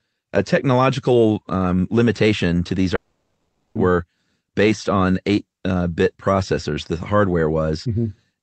a technological um, limitation to these were based on eight uh, bit processors. The hardware was, mm-hmm.